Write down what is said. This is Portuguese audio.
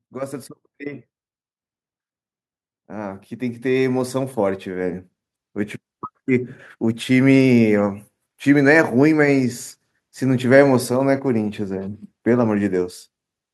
Gosta de sofrer. Ah, aqui tem que ter emoção forte, velho. Eu te O time, ó, o time não é ruim, mas se não tiver emoção, não é Corinthians, velho. Pelo amor de Deus.